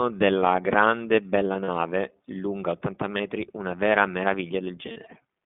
della grande e bella nave, lunga ottanta metri, una vera meraviglia del genere.